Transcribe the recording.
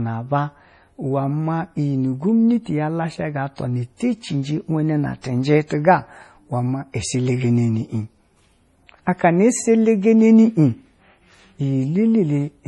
na ba, iwe ma iyi na ogwominati ya la shiga iyi na tetije iwe na na cenje tu ga iselegeneni un, iselegene ni un, iyi ɛlɛlɛ